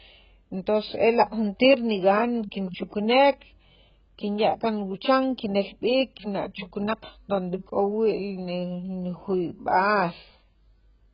tons ela' juntir nigan kinchukunek kinya' kaan wuchan kinel b'iik kinachukunaq donde k'o wii' nijuyb'aal